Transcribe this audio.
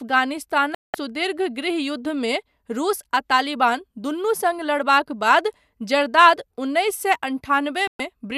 अफगानिस्तानक सुदीर्घ गृहयुद्धमे रूस आ तालिबान दुनू सङ्ग लड़बाक बाद जरदाद उन्नैस सए अन्ठान्बेमे